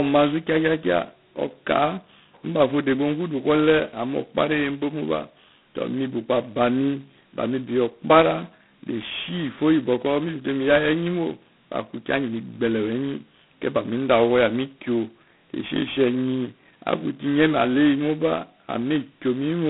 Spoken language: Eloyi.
onbazu kyakkya ama okpara iyembomoba me ba ukpo abamemu koyi kole la okpara la iye shi iyeo bokou me dote meyayi nyimoba